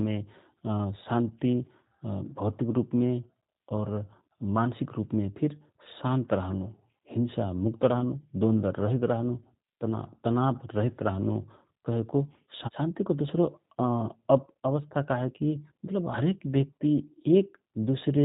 मे शान्ति भौतिक रूपमे और मान्सिक रूपमे फिर शान्त रहनो हिन्सा मुक्त रहनो द्वान्द रहित रहनो तनाव रहित रहनो कहेको शान्ति को दुसरो अवस्था का हए कि मतलब हरेक व्यक्ति एक